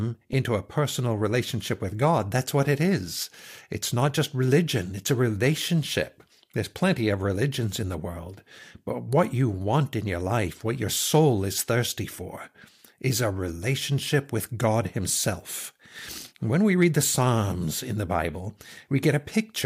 into a personal relationship with God, that's what it is. It's not just religion, it's a relationship. There's plenty of religions in the world, but what you want in your life, what your soul is thirsty for, is a relationship with God Himself. When we read the Psalms in the Bible, we get a picture